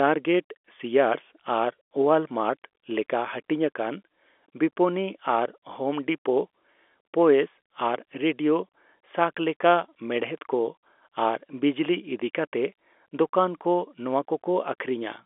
Target, Sears ᱟᱨ Walmart ᱞᱮᱠᱟ ᱦᱟᱹᱴᱤᱧ ᱟᱠᱟᱱ ᱵᱤᱯᱱᱤ, ᱟᱨ ᱦᱳᱢ ᱰᱤᱯᱳ, ᱯᱳᱭᱮᱥ ᱟᱨ ᱨᱮᱰᱤᱳ ᱥᱟᱠ ᱞᱮᱠᱟ ᱢᱮᱲᱦᱮᱫ ᱠᱚ ᱟᱨ ᱵᱤᱡᱞᱤ ᱤᱫᱤ ᱠᱟᱛᱮ ᱫᱳᱠᱟᱱ ᱠᱚ ᱱᱚᱣᱟ ᱠᱚᱠᱚ ᱟᱹᱠᱷᱨᱤᱧᱟ ᱾